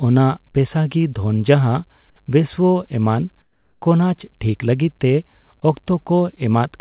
᱾ ᱚᱱᱟ ᱯᱮᱥᱟᱜᱤ ᱫᱷᱚᱱ ᱡᱟᱦᱟᱸ ᱣᱮᱥᱷᱭᱚ ᱮᱢᱟᱱ ᱠᱚ ᱱᱟᱪ ᱴᱷᱤᱠ ᱞᱟᱹᱜᱤᱫ ᱛᱮ ᱚᱠᱛᱚ ᱠᱚ ᱮᱢᱟᱫ